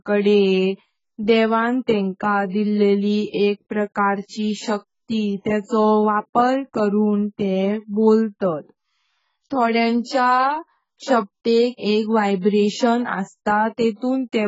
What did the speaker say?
कडे देवान तेंका दिलीली एक प्रकारची शक्ति, तेचो वापर करून ते बोलतात। थोड्यांच्या साफ्देक एक व्हायब्रेशन असता तेंतुं ते